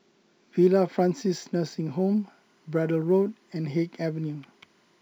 Villa Francis Nursing Home Braddell Road and Haig Avenue